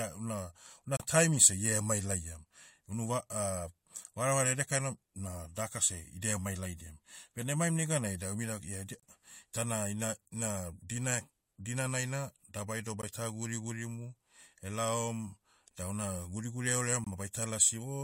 una- una taimi seh ia emailaiam. Unu va- varavara edekai enom, na daka seh idia emailaidiam. Bena emaim neganai da umi da- ia- de- tana ina- ina, dina- dinanai na, dabai doh baita gurigurimu, elaom, da una, guriguri eorem ma baita lasi o,